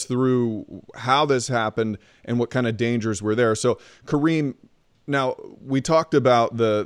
through how this happened and what kind of dangers were there. So Karim, now we talked about the